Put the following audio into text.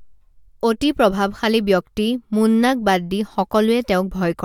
অতি প্ৰভাবশালী ব্যক্তি মুন্নাক বাদ দি সকলোৱে তেওঁক ভয়